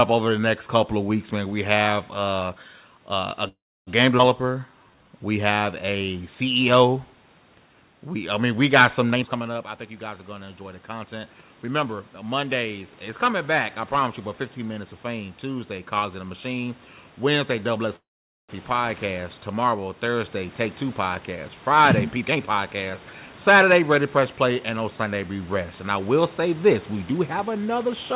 up over the next couple of weeks, man. We have uh, uh, a game developer, we have a CEO, we, I mean, we got some names coming up. I think you guys are going to enjoy the content. Remember, Mondays, it's coming back, I promise you, but 15 Minutes of Fame. Tuesday, cause in the Machine. Wednesday, Double XP Podcast. Tomorrow, Thursday, Take Two Podcast. Friday, mm-hmm. Peep Game Podcast. Saturday, Ready Press Play. And on Sunday, we rest. And I will say this we do have another show